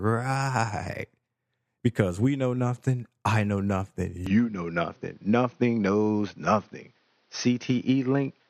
Right. Because we know nothing, I know nothing, you know nothing. Nothing knows nothing. CTE link